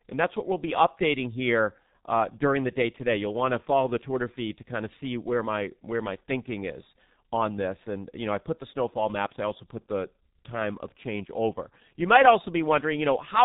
And that's what we'll be updating here uh, during the day today. You'll want to follow the Twitter feed to kind of see where my where my thinking is on this. And you know, I put the snowfall maps. I also put the time of changeover. You might also be wondering, you know, how